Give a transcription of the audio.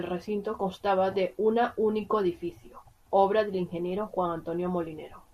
recinto constaba de una único edificio, obra del ingeniero Juan Antonio Molinero.